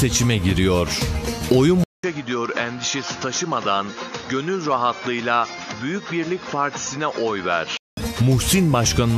seçime giriyor. Oyun boşa gidiyor endişesi taşımadan gönül rahatlığıyla Büyük Birlik Partisi'ne oy ver. Muhsin Başkan'ın